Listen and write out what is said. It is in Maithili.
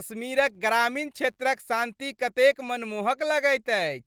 कश्मीरक ग्रामीण क्षेत्रक शान्ति कतेक मनमोहक लगैत अछि।